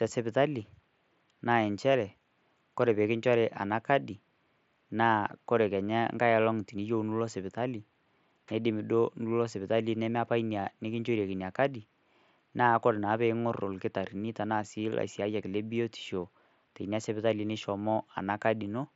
tesipitali naa inchere kore ena kadi naa keidim enkai oleng nilo sipitali, nebaiki nemeina sipitali nikinchorieki ina kadi naa kore naa peing'or irkitarini ashuu ilaisiayiak le biotisho teina sipitali nishomo ena kadi ino